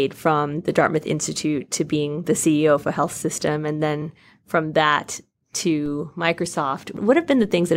from the Dartmouth Institute to being the CEO of a health system, and then from that to Microsoft, what have been the things that